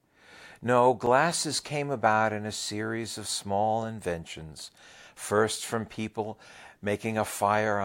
No, glasses came about in a series of small inventions, first from people making a fire